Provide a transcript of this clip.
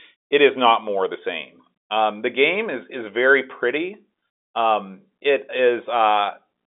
It is not more of the same. Um, the game is is very pretty. Um, it is uh,